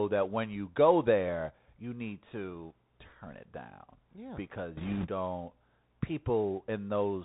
that when you go there, you need to turn it down. Yeah. Because you don't people in those